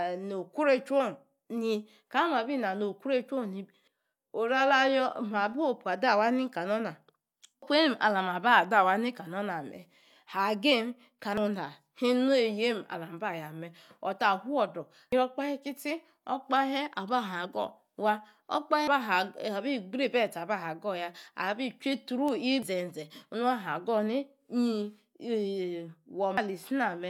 no okruei etchuong ni? Orua ala yoor ahin aba wopu aba wa ni kana, opu alam aba da wa ni ka noor na, opueim alami aba dawa ni ka no name hagim. Kana nung ina hin nwe eyeim ala mi aba yaa me. Otah fuodor inyro kpahe kitchi okpahe aba haa goor waa. Okpahe aba abi gri be tcho aba ha goor ya. Abi tchia through abinzeze nuga haa goor nii eing ii woma ali si na me.